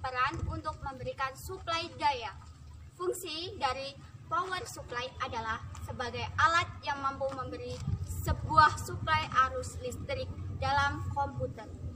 berperan untuk memberikan suplai daya. Fungsi dari power supply adalah sebagai alat yang mampu memberi sebuah suplai arus listrik dalam komputer.